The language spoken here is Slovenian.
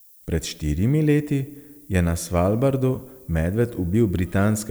Pred štirimi leti je na Svalbardu medved ubil britanskega